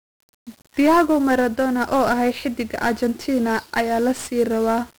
Diago Maradona oo axay hidga Arjantin aya laasirawaa.